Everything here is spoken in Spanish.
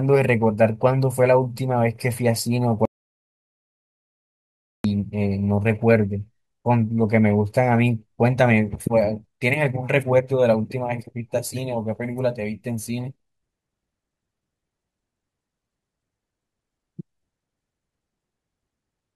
de recordar cuándo fue la última vez que fui a cine o cuál y eh, no recuerdo. con lo que me gustan a mí. Cuéntame, fue- ¿tienes algún recuerdo de la última vez que viste a cine o qué película te viste en cine?